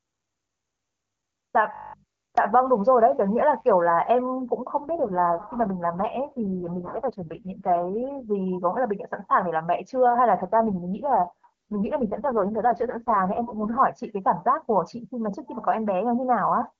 dạ dạ vâng đúng rồi đấy có nghĩa là kiểu là em cũng không biết được là khi mà mình làm mẹ ấy thì mình sẽ phải chuẩn bị những cái gì có nghĩa là mình đã sẵn sàng để làm mẹ chưa hay là thật ra mình, mình nghĩ là mình nghĩ là mình sẵn sàng rồi nhưng thật ra là chưa sẵn sàng nên em cũng muốn hỏi chị cái cảm giác của chị khi mà trước khi mà có em bé nó như nào á